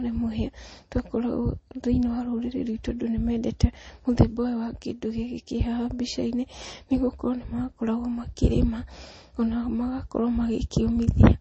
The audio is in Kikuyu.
mũhĩa, tũkoragwo, thĩinĩ wa rũrĩrĩ ruitũ andũ nĩmendete mũthemba ũyũ wa kĩndũ gĩkĩ kĩ haha mbica-inĩ, nĩgũkorwo nĩmakoragwo makĩrĩma, onao magakorwo magĩkĩũmithia.